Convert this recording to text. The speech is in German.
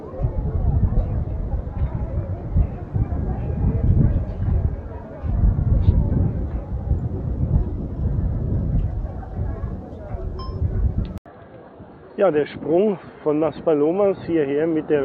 Ja, der Sprung von Las Palomas hierher mit der